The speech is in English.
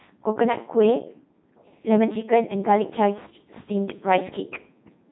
Coconut Kuih lemon chicken and Garlic Chives Steamed Rice Cake